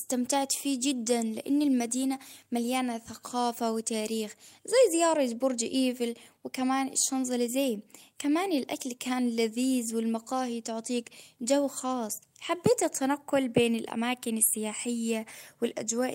إستمتعت فيه جدا لإن المدينة مليانة ثقافة وتاريخ زي زيارة برج إيفل، وكمان الشانزليزية، كمان الأكل كان لذيذ، والمقاهي تعطيك جو خاص. حبيت التنقل بين الأماكن السياحية الأجواء